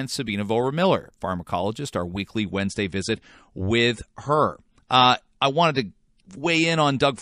Sabina Vohra-Miller, pharmacologist, our weekly Wednesday visit with her. Uh, I wanted to weigh in on Doug